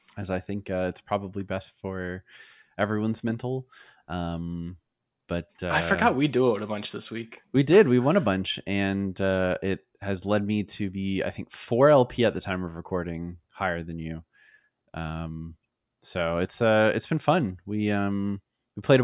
as I think uh, it's probably best for everyone's mental. Um, but uh, I forgot we do it a bunch this week. We did. We won a bunch, and uh, it has led me to be, I think, four LP at the time of recording, higher than you. Um, so it's uh, it's been fun. We um, we played a